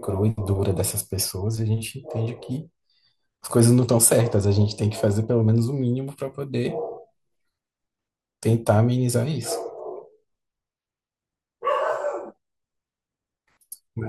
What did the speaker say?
crua e dura dessas pessoas, a gente entende que as coisas não estão certas, a gente tem que fazer pelo menos o mínimo para poder tentar amenizar isso. Mas